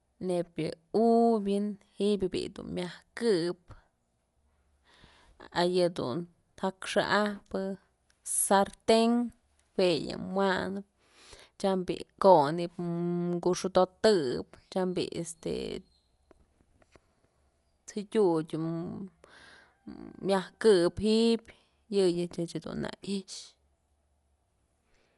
nëyb yë ubyë ji'i bi'i dun myaj këb a yë dun jak xa'ajpë sartën jue yë wa'anëp tyam yë kon ji'ib kuxodotëp tyam bi'i este t'sëdyun myaj këb ji'ib yëyëch ëch dun na i'ixë.